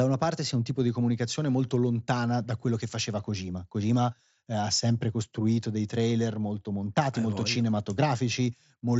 una parte sia un tipo di comunicazione molto lontana da quello che faceva Kojima. Kojima eh, ha sempre costruito dei trailer molto montati, eh, molto voglio. cinematografici, molto